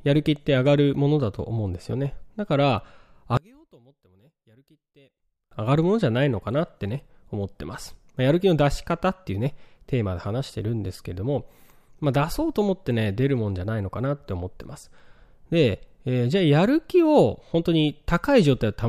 やる気って上がるものだと思うんですよね。だから、上げようと思ってもね、やる気って上がるものじゃないのかなってね、思ってます。まあ、やる気の出し方っていうね、テーマで話してるんですけれども、まあ、出そうと思ってね、出るもんじゃないのかなって思ってます。で、えー、じゃあやる気を本当に高い状態を